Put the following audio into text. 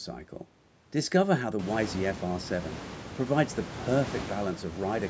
motorcycle. Discover how the YZF R7 provides the perfect balance of rider